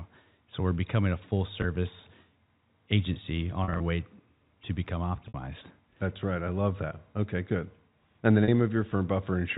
So we're becoming a full service agency on our way to become optimized. That's right. I love that. Okay, good. And the name of your firm, Buffer